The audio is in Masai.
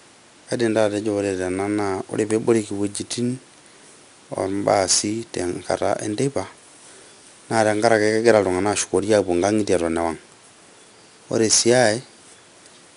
Kaidim taa atejo tena naa ore eboreki ewojotin oo baasi tenkata enteipa naa tengariki naa kegira iltunganak ashukori aapuo enkankitie aton ewang. Ore sii aai